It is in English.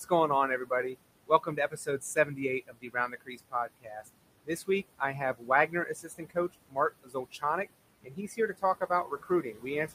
going on, everybody? Welcome to episode 78 of the Around the Crease podcast. This week, I have Wagner assistant coach Mark Zolchonic, and he's here to talk about recruiting. We answer a